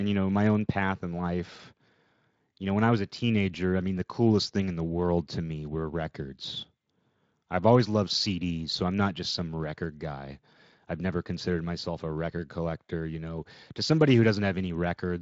you know, my own path in life you know, when I was a teenager, I mean the coolest thing in the world to me were records. I've always loved CDs, so I'm not just some record guy. I've never considered myself a record collector. You know, to somebody who doesn't have any records,